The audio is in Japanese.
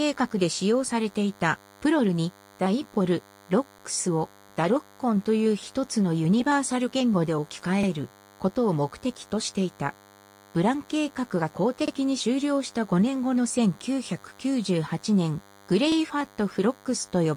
計画で使用されていたプロルにダイポル、ロックスをダロッコンという一つのユニバーサル言語で置き換えることを目的としていた。ブラン計画が公的に終了した5年後の1998年、グレイファットフロックスと呼